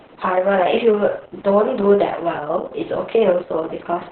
however like if you don't do that well it's okay also because